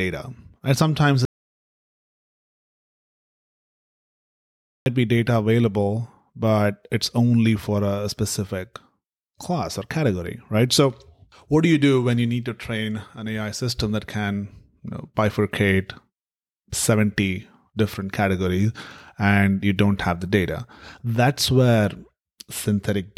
data. And sometimes the might be data available but it's only for a specific class or category, right? So, what do you do when you need to train an AI system that can you know, bifurcate 70 different categories and you don't have the data? That's where synthetic